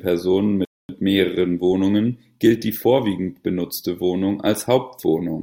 Personen mit mehreren Wohnungen gilt die vorwiegend benutzte Wohnung als Hauptwohnung.